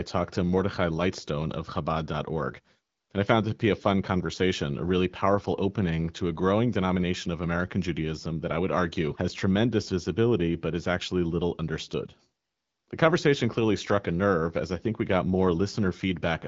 talked to Mordechai Lightstone of Chabad.org. And I found it to be a fun conversation, a really powerful opening to a growing denomination of American Judaism that I would argue has tremendous visibility but is actually little understood. The conversation clearly struck a nerve, as I think we got more listener feedback